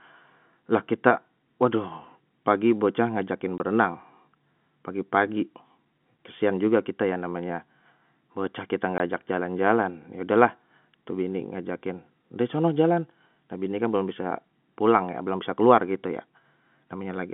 lah kita waduh pagi bocah ngajakin berenang pagi-pagi kesian juga kita yang namanya bocah kita nggak ajak jalan-jalan ya udahlah tu bini ngajakin deh sono jalan, lha bini kan belum bisa pulang belum bisa keluar gitu ya namanya lagi